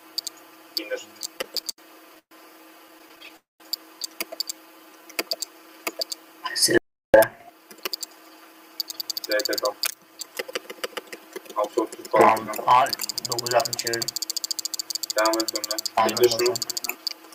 İndir. Sizde sıra. DTK. Absolut. Tamam. Aa, 960 çevirdim. Devam et önüne. Bir de şunu.